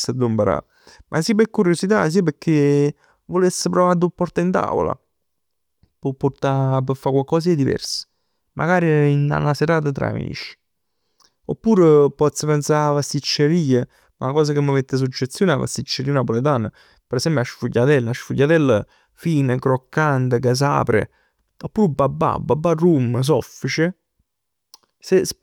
a d' 'o imparà, ma sia p' curiosità, sia pecchè vuless pruvà a d' 'o purtà in tavola. P' 'o purtà, p' fà coccos 'e divers. Magari dint 'a 'na serata tra amici. Oppure pozz pensà 'a pasticceria. 'Na cosa ca m' mette soggezione è 'a pasticceria napoletana, per esempio 'a sfugliatell. 'A sfugliatell fine croccante, ca s'apre. Oppure 'o babà. Babà al rum soffice, se